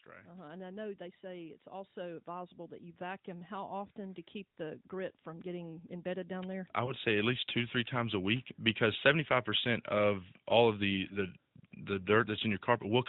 extract. Uh-huh. And I know they say it's also advisable that you vacuum how often to keep the grit from getting embedded down there. I would say at least two three times a week because seventy five percent of all of the, the the dirt that's in your carpet will